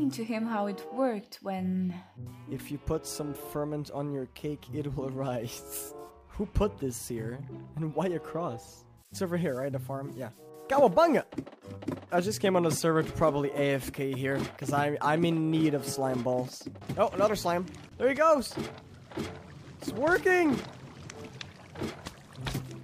to him how it worked when... If you put some ferment on your cake, it will rise. Who put this here? And why across? It's over here, right? The farm? Yeah. Kawabunga! I just came on the server to probably AFK here, because I'm, I'm in need of slime balls. Oh, another slime. There he goes! It's working!